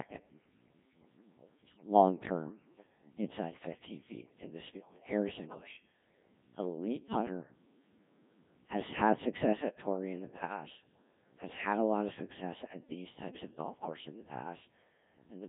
long term inside 15 feet in this field. Harris English, elite putter, has had success at Torrey in the past, has had a lot of success at these types of golf courses in the past, and the